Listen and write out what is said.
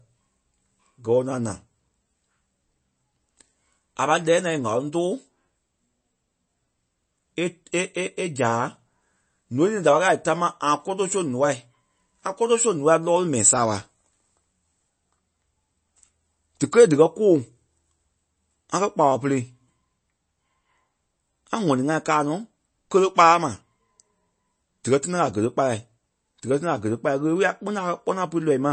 gɔɔ ŋaŋ naa. A pai lɛɛ naa e ŋ̀áloŋ tóo e- e- e- e- zaa. Ǹúu ti da pai kɛi a dí tamaa ŋa kóto soŋ nôa. ŋa kóto soŋ nôa lɔɔlu mɛi saaɓa. Díkelee díkɛ kɔ́ɔŋ. ŋa kɛ̀ kpawɔ̂ pili, ŋa ŋ̀ɔnii kaa nɔ géle kpala ma dikɛ tina a gèle kpala, dikɛ tina a gèle kpala. Ɣele-wulii a kpîŋ a kɛ̀ ŋaŋ pui lɔ́ii ma